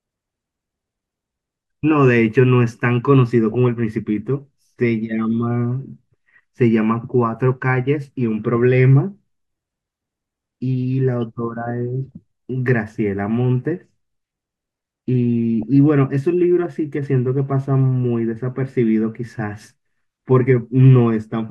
No, de hecho no es tan conocido como El Principito. Se llama, se llama Cuatro calles y un problema. Y la autora es Graciela Montes. Y, y bueno, es un libro así que siento que pasa muy desapercibido quizás, porque no es tan